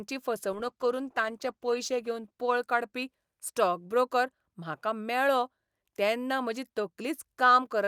फसवणूक करून तांचे पयशे घेवन पळ काडपी स्टॉक ब्रोकर म्हाका मेळ्ळो तेन्ना म्हजी तकलीच काम करना